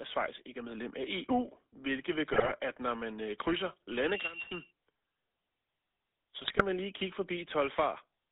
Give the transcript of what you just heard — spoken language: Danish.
at Schweiz ikke er medlem af EU, hvilket vil gøre, at når man øh, krydser landegrænsen, så skal man lige kigge forbi tolvfar.